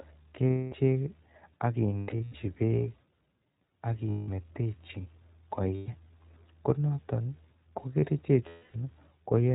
kerichek akindechi beek agimetechi koye ko noton hi , kokerichek ih koyae